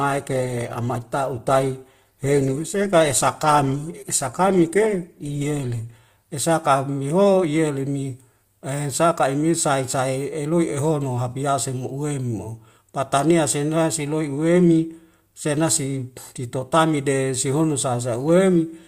maik ke ama ata utae henu sekai esa kami sakami ke iyele esa kami ho yele mi e saka'i mi sae sae elui ehono hapeyase mo'uwei mo patanea sendra siloi uwemi senasip di totamide sehono sa'a sa;a guemi